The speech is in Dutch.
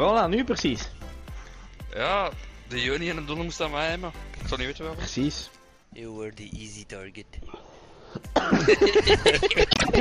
Vooral aan u precies. Ja, de Joni en de Donner moesten aan mij, hebben. ik zou niet weten wel. Precies. You were the easy target.